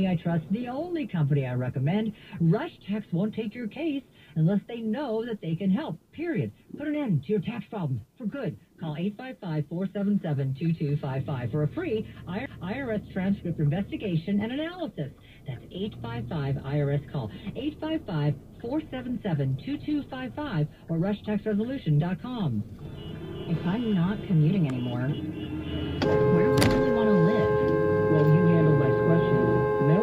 I trust, the only company I recommend. Rush Tax won't take your case unless they know that they can help, period. Put an end to your tax problems for good. Call 855-477-2255 for a free IRS transcript investigation and analysis. That's 855-IRS-CALL. 855 477-2255 or rushtaxresolution.com. If I'm not commuting anymore, where would I really want to live? While you handle less questions, Merrill